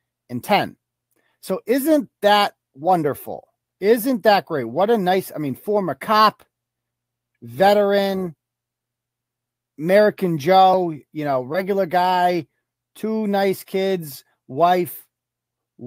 and 10. So isn't that wonderful? Isn't that great? What a nice, I mean, former cop, veteran, American Joe, you know, regular guy, two nice kids, wife.